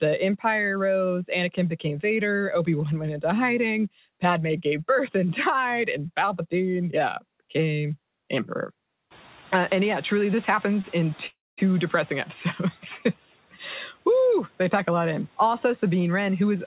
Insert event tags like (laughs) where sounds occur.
the Empire rose, Anakin became Vader, Obi Wan went into hiding, Padme gave birth and (laughs) died, and Palpatine, yeah, became Emperor. Uh, and yeah, truly, this happens in two depressing (laughs) episodes. woo, they pack a lot in. Also, Sabine Wren, who was